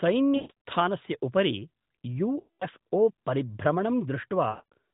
सैन्यस्थानस्य उपरि यु.एफ़्.ओ. परिभ्रमणं दृष्ट्वा